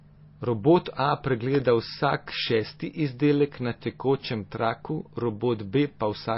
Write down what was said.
Robot A pregleda vsak šesti izdelek na tekočem traku, robot B pa